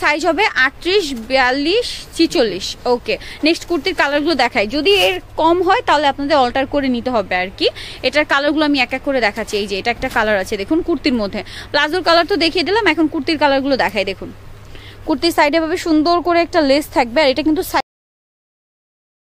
size হবে আটত্রিশ বিয়াল্লিশ ছিচল্লিশ ওকে নেক্সট কুর্তির কালারগুলো দেখাই যদি এর কম হয় তাহলে আপনাদের অল্টার করে নিতে হবে আর কি এটার কালারগুলো আমি এক এক করে দেখাচ্ছি এই যে এটা একটা কালার আছে দেখুন কুর্তির মধ্যে প্লাজোর কালার তো দেখিয়ে দিলাম এখন কুর্তির কালারগুলো দেখাই দেখুন কুর্তির সাইডে ভাবে সুন্দর করে একটা লেস থাকবে আর এটা কিন্তু সাইড